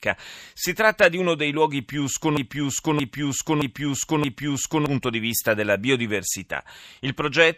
Si tratta di uno dei luoghi più sconosciuti punto di vista della biodiversità. Il progetto,